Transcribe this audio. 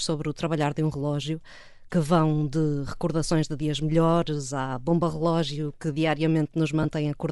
sobre o trabalhar de um relógio que vão de recordações de dias melhores à bomba relógio que diariamente nos mantém